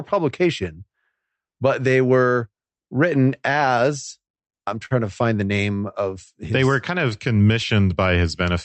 publication, but they were written as I'm trying to find the name of his, They were kind of commissioned by his